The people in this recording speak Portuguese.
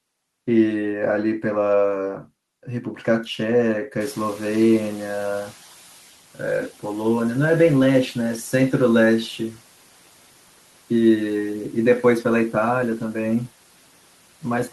E ali pela República Tcheca, Eslovênia, eh, Polônia, não é bem leste, né? É Centro-leste. E, e depois pela Itália também. Mas